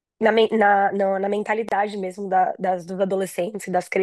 na, men- na, na, na mentalidade mesmo da- das, dos adolescentes e das